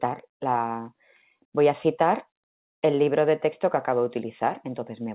citar la voy a citar el libro de texto que acabo de utilizar. Entonces me